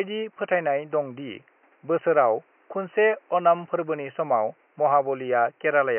फोथायनाय दं दि बोसोराव खुनसे ओणम फोर्बोनि समाव महाबलीआ केरालायाव